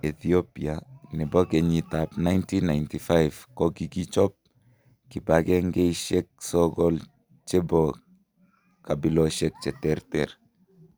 Ethiopa nebo kenyit ab 1995 kogichob kibangengeisiek sogol chebo kabilosiek cheterter.